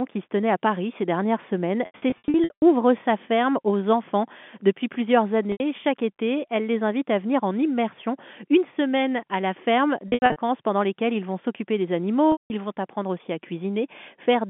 qui se tenait à Paris ces dernières semaines. Cécile ouvre sa ferme aux enfants depuis plusieurs années. Chaque été, elle les invite à venir en immersion, une semaine à la ferme, des vacances pendant lesquelles ils vont s'occuper des animaux, ils vont apprendre aussi à cuisiner, faire